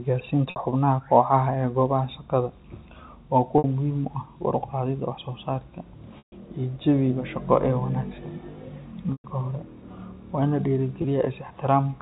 isgaarsiinta xubnaha kooxaha ee goobaha shaqada waa kuwo muhiim u ah kor u qaadidda wax soo saarka iyo jawiga shaqo ee wanaagsan. Marka hore, waa in la dhiirrigeliyaa is-ixtiraamka